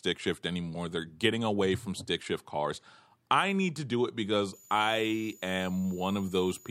stick shift anymore. They're getting away from stick shift cars. I need to do it because I am one of those